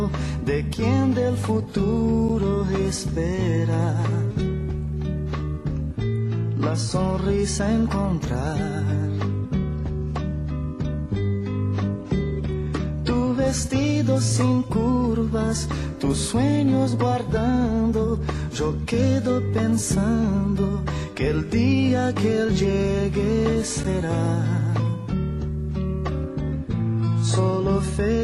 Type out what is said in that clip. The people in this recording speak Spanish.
de quién del futuro espera la sonrisa encontrar. Tu vestido sin curvas, tus sueños guardando, yo quedo pensando que el día que él llegue será solo